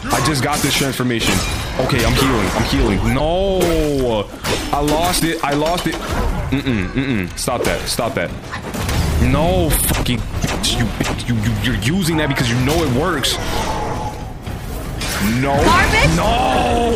I just got this transformation. Okay, I'm healing. I'm healing. No, I lost it. I lost it. Mm-mm, mm-mm. Stop that. Stop that. No fucking bitch. You, you, you, you're using that because you know it works. No. Garbage? No.